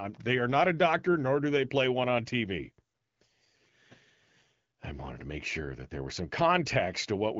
they are not a doctor, nor do they play one on TV. I wanted to make sure that there was some context to what